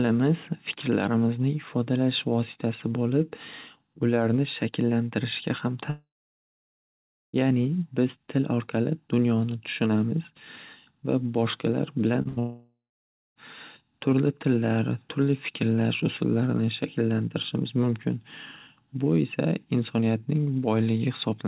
Tilimiz fikrlarimizni ifodalash vositasi bo'lib ularni shakllantirishga ham ya'ni biz til orqali dunyoni tushunamiz va boshqalar bilan turli tillar turli fikrlash usullarini shakllantirishimiz mumkin bu esa insoniyatning boyligi hisoblanadi.